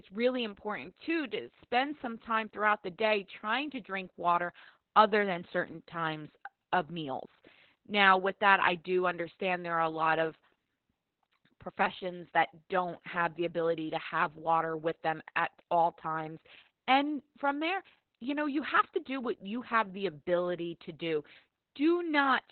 it's really important too to spend some time throughout the day trying to drink water other than certain times of meals. Now, with that, I do understand there are a lot of professions that don't have the ability to have water with them at all times. And from there, you know, you have to do what you have the ability to do. Do not